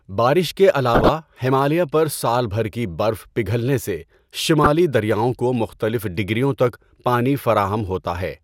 بارش کے علاوہ، ہمالیہ پر سال بھر کی برف پگھلنے سے شمالی دریاؤں کو مختلف ڈگریوں تک پانی فراہم ہوتا ہے۔